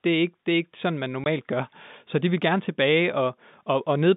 det, er ikke, det er ikke sådan, man normalt gør. Så de vil gerne tilbage og, og, og